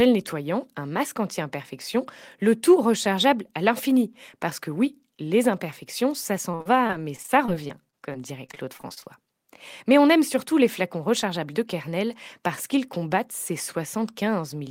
gel nettoyant, un masque anti-imperfection, le tout rechargeable à l'infini. Parce que oui, les imperfections, ça s'en va, mais ça revient, comme dirait Claude François. Mais on aime surtout les flacons rechargeables de Kernel parce qu'ils combattent ces 75 000